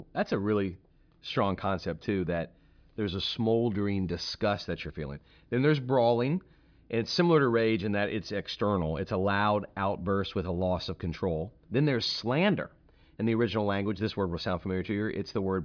that's a really strong concept, too, that there's a smoldering disgust that you're feeling. Then there's brawling, and it's similar to rage in that it's external, it's a loud outburst with a loss of control. Then there's slander. In the original language, this word will sound familiar to you. It's the word